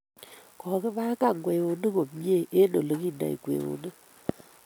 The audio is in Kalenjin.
Kogipangan kwenyonik komnyei eng ole kindenoi kwenyonik